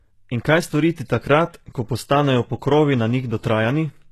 In kaj storiti takrat, ko postanejo pokrovi na njih dotrajani?